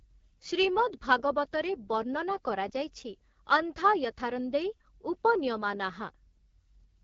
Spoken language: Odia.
ଶ୍ରୀମଦ୍‌ ଭାଗବତରେ ବର୍ଣ୍ଣନା କରାଯାଇଛି "ଅନ୍ଧା ୟଥାର୍ନ୍ଧୈ ଉପନିୟମାନାଃ" ।